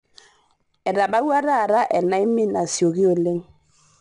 Etabawua taata enaimin asioki oleng.